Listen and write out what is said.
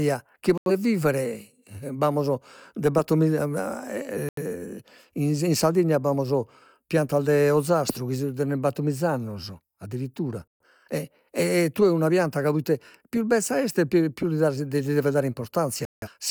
chi podet vivere, b'amos de in Sardigna b'amus piantas de ozastru chi tenen battomiza annos addirittura, e e tue una pianta ca proite pius bezza est e pius e pius li das li deves dare importanzia, sia